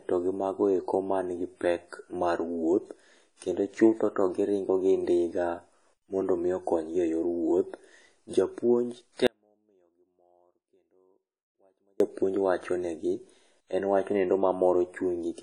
to gi mago eko man gi pek mar wuoth. Kendo chutho to giringo gi ndiga mondo mi okonygi e yor wuoth. Japuonj japuonj wachonegi, en wachno endo mamoro chunygi